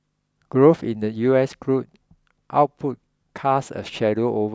growth in the U S crude output cast a shadow over